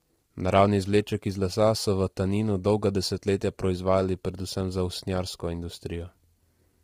Naravni izvleček iz lesa so v Taninu dolga desetletja proizvajali predvsem za usnjarsko industrijo.